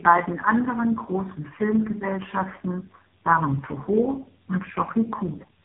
beiden anderen großen Filmgesellschaften waren Tōhō und Shōchiku.